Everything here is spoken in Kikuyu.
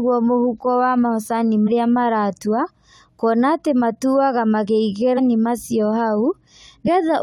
nĩguo mũhuko wa macani marĩa maratua. Kwona atĩ matuaga makĩingĩragia macani macio hau. nĩgetha